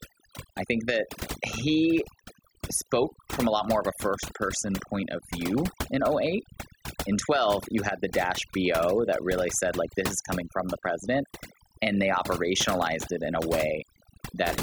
I think that he spoke from a lot more of a first person point of view in 08. In 12, you had the dash BO that really said, like, this is coming from the president. And they operationalized it in a way that